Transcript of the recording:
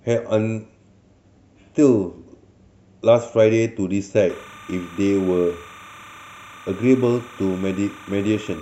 had until last Friday to decide if they were agreeable to mediation